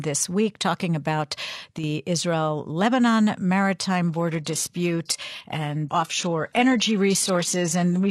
this week talking about the Israel Lebanon maritime border dispute and offshore energy resources. And we